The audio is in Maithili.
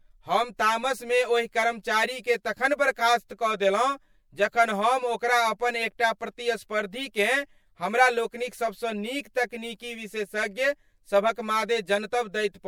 हम तामसमे ओहि कर्मचारीकेँ तखन बर्खास्त कऽ देलहुँ जखन हम ओकरा अपन एकटा प्रतिस्पर्धीकेँ हमरा लोकनिक सबसँ नीक तकनीकी विशेषज्ञ सभक मादे जनतब दैत